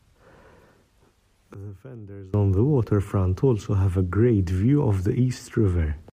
The vendors on the waterfront also have a great view of the East River.